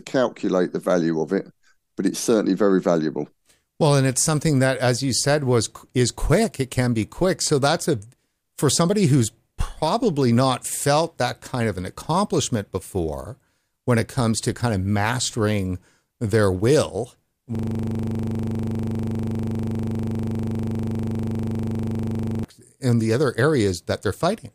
calculate the value of it but it's certainly very valuable. Well, and it's something that, as you said, was is quick. It can be quick. So that's a for somebody who's probably not felt that kind of an accomplishment before when it comes to kind of mastering their will when in the other areas that they're fighting